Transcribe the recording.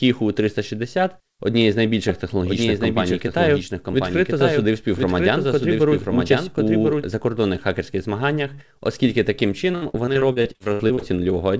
Kihu 360, однієї з найбільших технологічних компаній Китаю, відкрито засудив співгромадян, котрі беруть участь у закордонних хакерських змаганнях, оскільки таким чином вони роблять вразливості нульового